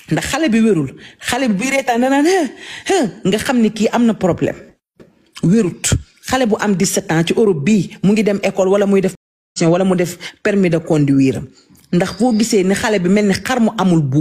ndax xale bi wérul xale bi buy reetaan danaan nga xam ni kii am na problème wérut xale bu am 17 ans ci Europe bii mu ngi dem école wala muy def wala mu def permis de conduire ndax boo gisee ni xale bi mel ni xar mu amul buum